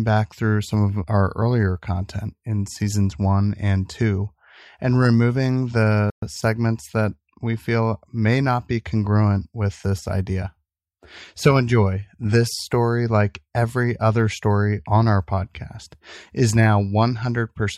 back through some of our earlier content in seasons one and two and removing the segments that we feel may not be congruent with this idea. So enjoy. This story, like every other story on our podcast, is now 100%